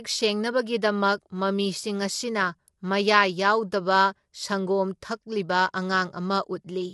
ꯁꯦꯡꯅꯕꯒꯤꯗꯃꯛ, ꯃꯃꯤꯁꯤꯡ ꯑꯁꯤꯅ ꯃꯌꯥ ꯌꯥꯎꯗꯕ ꯁꯪꯒꯣꯝ ꯊꯛꯂꯤꯕ ꯑꯉꯥꯡ ꯑꯃ ꯎꯠꯂꯤ꯫